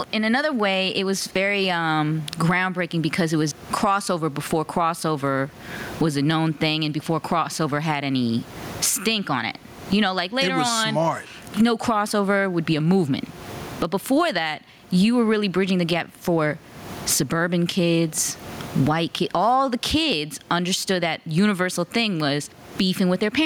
in another way, it was very um, groundbreaking because it was crossover before crossover was a known thing and before crossover had any stink on it. You know, like later on, smart. no crossover would be a movement. But before that, you were really bridging the gap for suburban kids, white kids. All the kids understood that universal thing was beefing with their